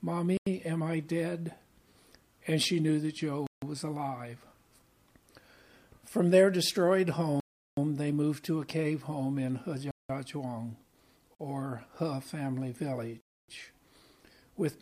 Mommy, am I dead? And she knew that Joe was alive. From their destroyed home, they moved to a cave home in Hejiachuang, or He family village, with